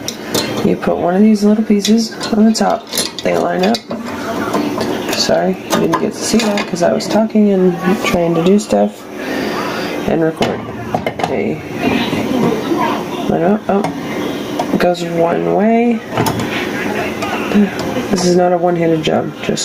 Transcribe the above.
You put one of these little pieces on the top, they line up. Sorry, you didn't get to see that because I was talking and trying to do stuff and record. Okay. Line up. Oh goes one way. This is not a one-handed job, just